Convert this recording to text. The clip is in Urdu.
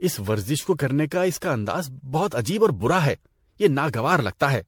اس ورزش کو کرنے کا اس کا انداز بہت عجیب اور برا ہے، یہ ناگوار لگتا ہے۔